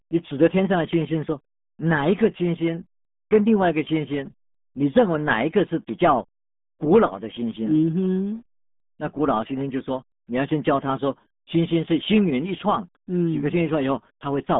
你指着天上的星星说，哪一个星星跟另外一个星星，你认为哪一个是比较古老的星星？嗯哼，那古老星星就说，你要先教他说。星星是星云一创，几个星云创以后，它会造